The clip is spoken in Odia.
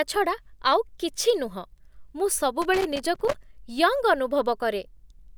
ଛଡ଼ା ଆଉ କିଛି ନୁହଁ । ମୁଁ ସବୁବେଳେ ନିଜକୁ ୟଙ୍ଗ୍ ଅନୁଭବ କରେ ।